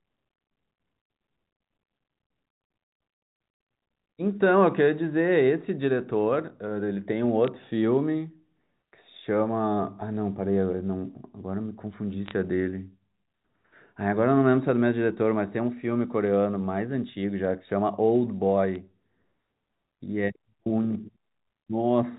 Então, eu queria dizer, esse diretor, eh, ele tem um outro filme. que se chama. Ah, não, parei, agora não, agora eu me confundi se é dele. Ah, agora eu não lembro se é do mesmo diretor, mas tem um filme coreano mais antigo já que se chama Old Boy. E é muito. Nossa,